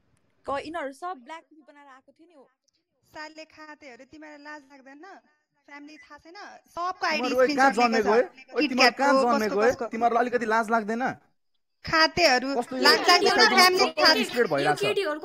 को यिनीहरू सब black PP बनाएर आएको थियो नि सालले खातेहरू तिमीलाई लाज लाग्दैन फ्यामिली थाहा छैन सबको आइडी स्क्रिन कहाँ जन्मे गयो तिमीहरू कहाँ जन्मेको हो तिमीहरूलाई अलिकति लाज लाग्दैन खातेहरू लाज लाग्दैन फ्यामिली थाहा भइराछ केटीहरू